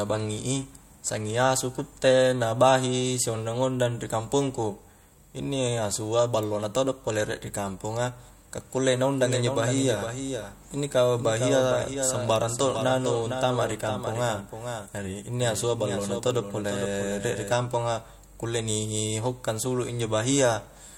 bangi'i sanging asu ku utte na bahi si ondang-ondang ri kampong ku inni asua ballo na todo' pole riek ri kamponga ka kulle na ondang injo bahia inni ka bahia sembarang to' na anu ntama ri kamponga inni asua ballo na todo' pole riek ri kamponga kulle ni hokka ansulu injo bahia